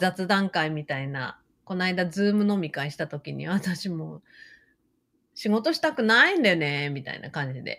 雑談会みたいな、この間ズーム飲み会した時に私も仕事したくないんだよね、みたいな感じで